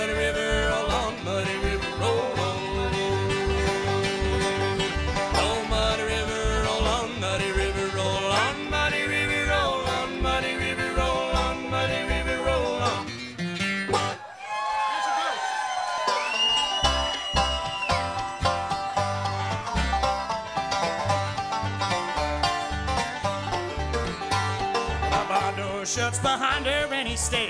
shuts behind her and he stays.